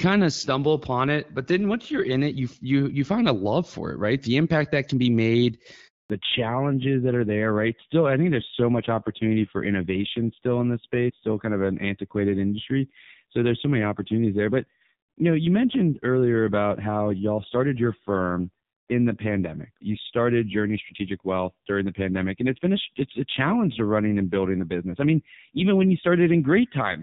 kind of stumble upon it, but then once you're in it, you you you find a love for it, right? The impact that can be made, the challenges that are there, right? Still, I think there's so much opportunity for innovation still in this space. Still, kind of an antiquated industry, so there's so many opportunities there. But you know, you mentioned earlier about how y'all started your firm in the pandemic. You started Journey Strategic Wealth during the pandemic, and it's been a it's a challenge to running and building a business. I mean, even when you started in great times,